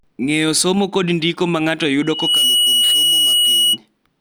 Ng�eyo somo kod ndiko ma ng�ato yudo kokalo kuom somo ma piny.